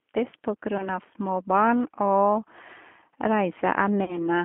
skeptisk på grunn av små barn og reise alene.